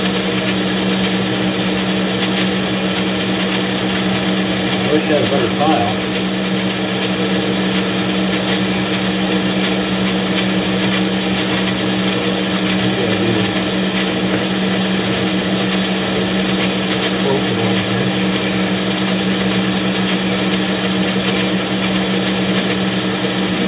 wish I had a better file.